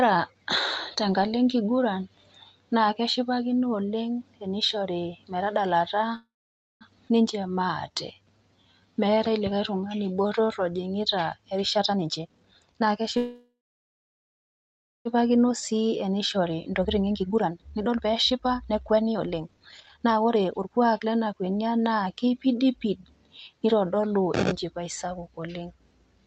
tenkalo enkiguran na keshipakino oleng' tenishori metadalata ninche maate, metae olikae tung'ani botor ojing'ita erishata ninche, na keshipakino si tenishori intokitin enkiguran, nidol peshipa nekweni oleng' na ore olkuak lena kwenia na kipindi nitodolu enchipai sapuk oleng',